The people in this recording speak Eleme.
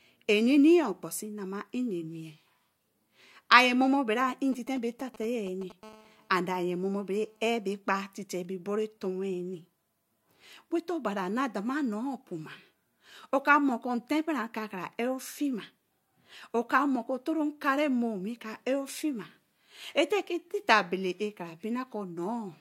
na ma nanu a yen mor mor bera atiten bai tate ye ni ayen mor mor bera er ba kpa tete bai boro tonweni weh to obari na dana nor poma oka mor koo nten borri nka kara ér ofina oka mor koo otoro nka re mor wii ka a mfina teki tita abela ora kara bin ko nor